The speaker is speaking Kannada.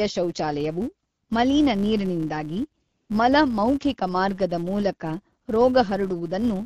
ಶೌಚಾಲಯವು ಮಲೀನ ನೀರಿನಿಂದಾಗಿ ಮಲ-ಮೌಖಿಕ ಮಾರ್ಗದ ಮೂಲಕ ರೋಗ ಹರಡುವುದನ್ನು